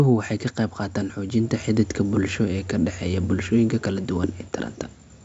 waxay ka qaybqaataan xoojinta xidhiidhka bulsho ee ka dhexeeya bulshooyinka kala duwan ee taranta.